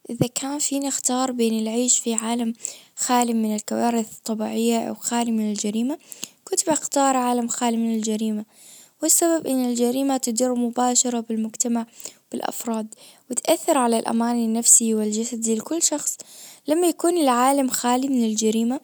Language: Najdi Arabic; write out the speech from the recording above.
اذا كان فينا اختار بين العيش في عالم خالي من الكوارث الطبيعية او خالي من الجريمة كنت بختار عالم خالي من الجريمة والسبب ان الجريمة تضر مباشرة بالمجتمع بالافراد بتأثر على الامان النفسي والجسدي لكل شخص لما يكون العالم خالي من الجريمة